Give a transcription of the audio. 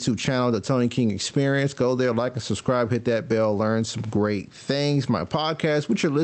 channel, The Tony King Experience. Go there, like and subscribe, hit that bell, learn some great things. My podcast, which you're